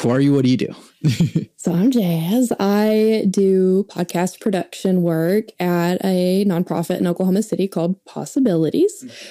who are you? What do you do? so I'm Jazz. I do podcast production work at a nonprofit in Oklahoma City called Possibilities. Mm-hmm.